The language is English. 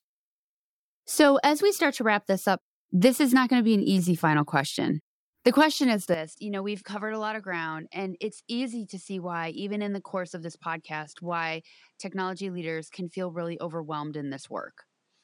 So, as we start to wrap this up, this is not going to be an easy final question. The question is this you know, we've covered a lot of ground, and it's easy to see why, even in the course of this podcast, why technology leaders can feel really overwhelmed in this work